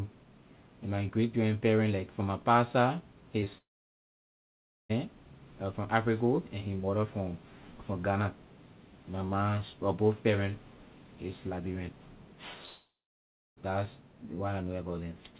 my great grand parent like from my pa side his frenchman he was from ivory coast and his mother from from ghana. my ma her both parent is liberian so that's what I know about them.